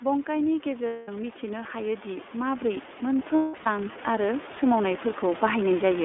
बंकाइनि गेजेरजों मिथिनो हायो दि माब्रै मोनफ्रोम स्टान्स आरो सोमावनायफोरखौ बाहायनाय जायो।